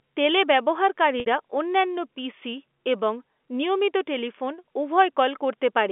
তেলে ব্যবহারকারীরা অন্যান্য পিসি এবং নিয়মিত টেলিফোন উভয় কল করতে পারে।